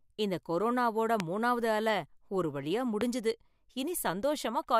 இந்த கொரோனாவோட மூணாவது அலை ஒரு வழியா முடிஞ்சது, இனி சந்தோஷமா